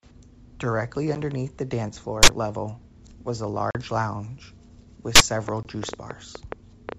Directly underneath the dance-floor level was a large lounge with several juice bars.